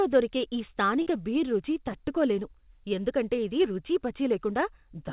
దొరికే ఈ స్థానిక బీర్ రుచి తట్టుకోలేను ఎందుకంటే ఇది రుచీపచీ లేకుండా